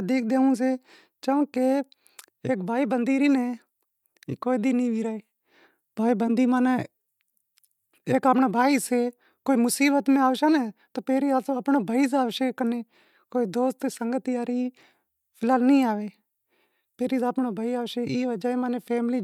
ودھیک ڈینڑو سے، چمکہ ایک بھائی بندی ری کدی ناں زڑے، بھائی بندی ماناں ہیک آنپڑو بھائی شے، کوئی مصیبت میں آشاں تو پہریں آنپڑو بھائی آوشے، دوست سنگتی فی الحال نیں آوے، پہریں تو آنپڑو بھائی آوشے،